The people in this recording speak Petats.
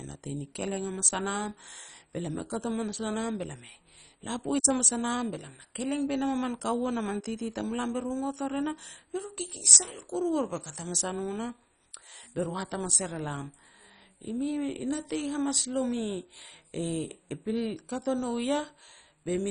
e natei ni keleng hamas a nam, be lam e kat hamas a nam be lam e la poaj hamas a nam, keleng boi nam a min kaua na min titi tamulam, be ru ngot or e nah be ru kikisal kurur. Be kat hamas a no nah, be ru hat hamas er elam, "E mi e natei hamas lomi, e pil kat ua nou i yah, be mi